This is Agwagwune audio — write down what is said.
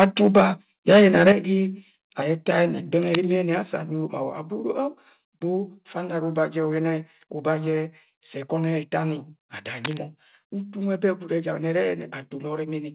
Ato uba yẹ ayẹnẹ arẹ ẹta yẹnẹ ni bẹng ẹrimi yẹni yẹ asa anyi uromo awọ, abo mọ, bo fa amara uba jẹ yẹnẹ ubaje sẹ ẹkọnọ yẹ ẹtani. Ada anyi mọ. Nwe̱bẹ gwud ejakni e̱rẹ yẹnẹ atoni ọrimini.